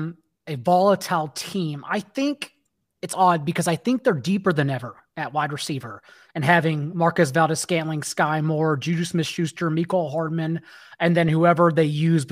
a volatile team. I think it's odd because I think they're deeper than ever at wide receiver. And having Marquez Valdes Scantling, Skyy Moore, Juju Smith Schuster, Mecole Hardman, and then whoever they use